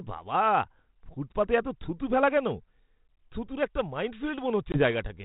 বাবা, ফুটপাথে এত থুতু ফেলা কেন? থুতুর একটা মাইনফিল্ড মনে হচ্ছে জায়গাটাকে।